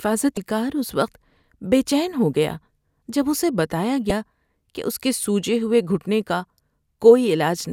حفاظتی اہلکار اس وقت بے چین ہو گیا جب اسے بتایا گیا کہ اس کے سوجے ہوئے گھٹنے کا کوئی علاج